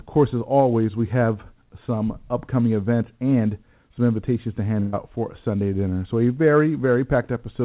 of course, as always, we have some upcoming events and some invitations to hand out for Sunday dinner. So a very very packed episode